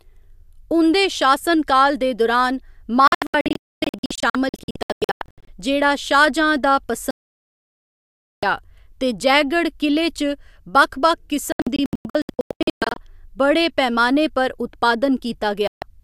उं'दे शासनकाल दे दुरान, मारवाड़ी घोड़े गी शामल कीता गेआ, जेह्‌‌ड़ा शाहजांह् दा पसंदीदा गेआ, ते जयगढ़ क़िले च बक्ख बक्ख किसम दी मुगल तोपें दा बड़े पैमाने पर उत्पादन कीता गेआ।